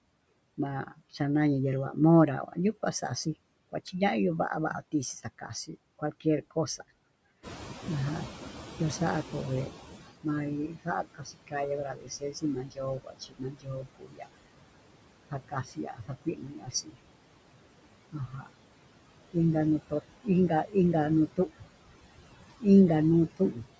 ma'a chayan nde hierva morá ya yuu kuá xaxíi, kuá chinayuu va'a vatix takaxhícual quier cosa ma'a yoxa'a koé, ma'í xaka xhi kayee agradecer ximanyo'o guache manyó kuya'á ha xakaxia xakumayuu kaxii inka nuu to'ó inka inka nuu tu'ú inka nuu tuu